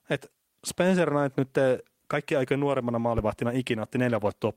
Et Spencer Knight nyt kaikki aika nuoremmana maalivahtina ikinä otti neljä voittoa